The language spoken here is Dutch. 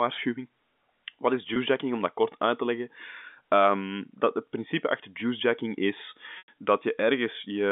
FBI-waarschuwing. Wat is juice jacking, om dat kort uit te leggen? Ehm, dat het principe achter juicejacking is dat je ergens je